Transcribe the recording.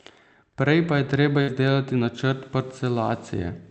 Prej pa je treba izdelati načrt parcelacije.